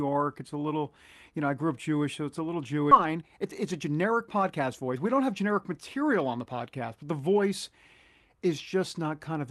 York. It's a little, you know, I grew up Jewish, so it's a little Jewish. fine. It's, it's a generic podcast voice. We don't have generic material on the podcast, but the voice is just not kind of